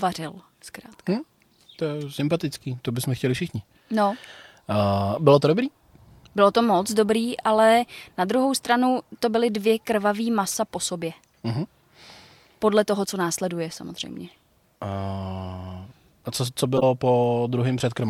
vařil, zkrátka. Hmm? To je sympatický, to bychom chtěli všichni. No. Uh, bylo to dobrý? Bylo to moc dobrý, ale na druhou stranu to byly dvě krvavé masa po sobě. Uh-huh. Podle toho, co následuje samozřejmě. Uh, a co, co bylo po druhém předkrmu?